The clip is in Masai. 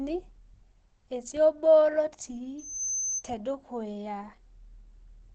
etii obo otii tedukuya